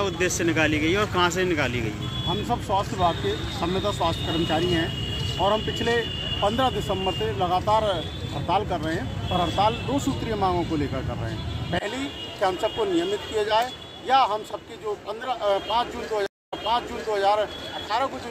उद्देश्य से निकाली गई है और कहाँ से निकाली गई है हम सब स्वास्थ्य विभाग के संविदा स्वास्थ्य कर्मचारी हैं और हम पिछले 15 दिसंबर से लगातार हड़ताल कर रहे हैं और हड़ताल दो सूत्रीय मांगों को लेकर कर रहे हैं पहली कि हम सबको नियमित किया जाए या हम सबकी जो पंद्रह पाँच जून दो अठारह कुछ